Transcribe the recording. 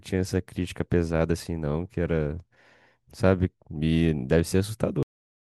tinha essa crítica pesada assim, não, que era, sabe? E deve ser assustador